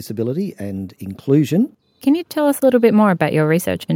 Disability and Inclusion. Can you tell us a little bit more about your research into